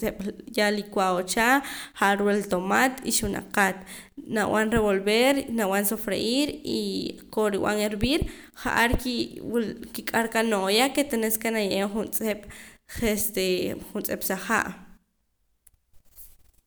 ya licuado cha ja'ar ruu' altomat y xunakat nab'an revolver y nab'an sofreir y koo rib'an hervir ja'ar ki wul kik'ar qanooya ke tenes ke naye'em juntz'ep je' je' este juntz'ep sa ha'